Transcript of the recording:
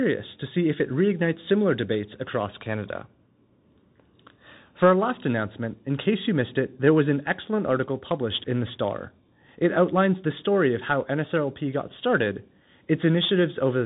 curious to see if it reignites similar debates across Canada. For our last announcement, in case you missed it, there was an excellent article published in The Star. It outlines the story of how NSRLP got started, its initiatives over